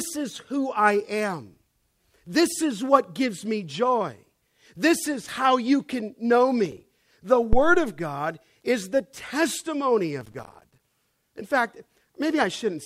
is who I am. This is what gives me joy. This is how you can know me. The Word of God is the testimony of God. In fact, maybe I shouldn't